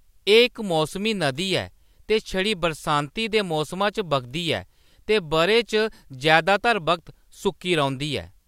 एह्‌‌ इक मौसमी नदी ऐ ते छड़ी बरसांती दे मौसमा च बगदी ऐ ते बʼरे च जैदातर वक्त सुक्की रौंह्‌‌‌दी ऐ।